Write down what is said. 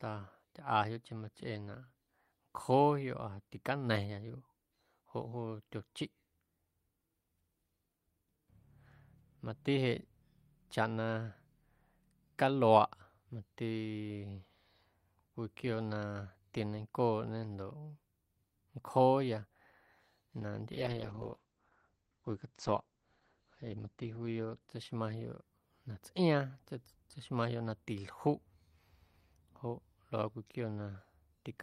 tyꞌayoꞌcheⁿ machꞌeenaꞌ, ncjooyoꞌa, ticana̱ⁿyayoꞌ joꞌ juu tyochiꞌ. Mati jeꞌ chaꞌ na caluaꞌ mati cwii quiooꞌ na tineiⁿncooꞌñe ndoꞌ ncjooya na nntꞌiaya joꞌ cwii catsuaꞌ ee mati juuyoꞌ tseixmaⁿyoꞌ na tsꞌiaaⁿ, tseixmaⁿyoꞌ na tiljuꞌ joꞌ luaaꞌ cwii quiooꞌ na